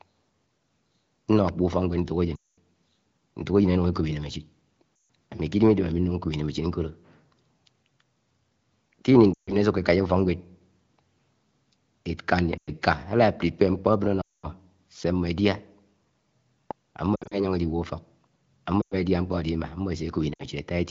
nno akpo̱ho̱ ufo̱k nwed nto̱k-eyen- nto- eyen ẹnue ekop inemecḥit ami ke idem-idem ami num nkpo inemechit ńko̱ ke íni, ésu̱ké e̱káyá ufo̱k ṉẃe̱d eka áka álá áṉam ṉkpo̱ abo̱ṉ ano̱ se mmo̱ edia, ámmó émá eyoṉ iligwo úfók, ámmó ema dia nkpo ade ima, ámmó ése̱ ékóp iṉéméchipt áttá éti-